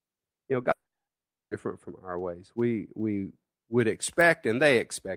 You know, God's different from our ways. We, we would expect, and they expected,